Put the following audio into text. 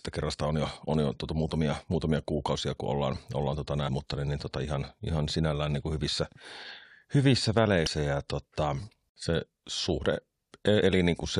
kerrasta on jo, on jo tota muutamia, muutamia kuukausia, kun ollaan, ollaan tota nähty, mutta niin, niin tota ihan, ihan sinällään niin kuin hyvissä, hyvissä väleissä ja tota, se suhde e, eli niin kuin